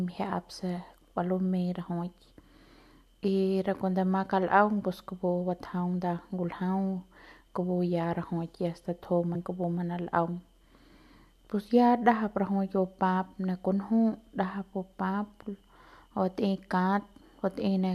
nimjia'ap se kua lumei rajuik y re cuando ma kal'aung pus kupu batjaung nda ngul'au kupu rajuik ya statjum kupu manal'aung pus ya ndajap rajuik bupap ne kunju ndajap bupap batei kat batei ne